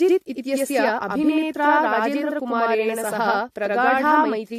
इत्यस्य अभिनेत्रा राजेन्द्रकुमारेण सह प्रगाढा मैत्री